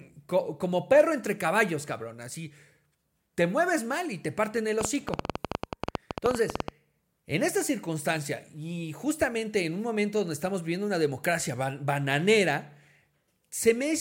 como perro entre caballos, cabrón. Así, te mueves mal y te parten el hocico. Entonces, en esta circunstancia y justamente en un momento donde estamos viviendo una democracia bananera, se me